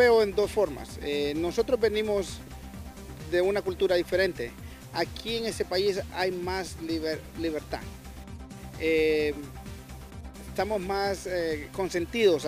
veo en dos formas. Eh, nosotros venimos de una cultura diferente. Aquí en ese país hay más libertad. Eh, estamos más eh, consentidos